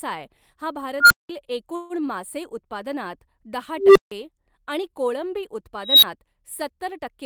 हा भारतातील एकूण मासे उत्पादनात दहा टक्के आणि कोळंबी उत्पादनात सत्तर टक्के